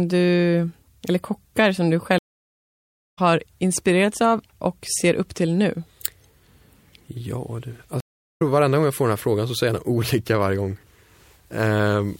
du, eller kockar som du själv har inspirerats av och ser upp till nu? Ja du, alltså tror varenda gång jag får den här frågan så säger jag olika varje gång. Um,